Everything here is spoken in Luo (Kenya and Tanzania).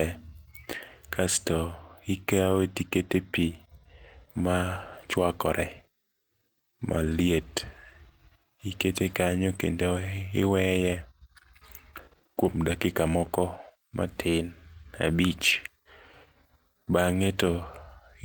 Kasto ikawe tikete pii machuakore maliet, ikete kanyo kendo iweye kuom dakika moko matin abich. Bang'e to